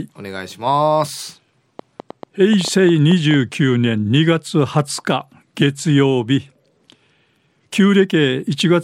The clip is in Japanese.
い、お願いします平成29年2月20日月曜日旧暦1月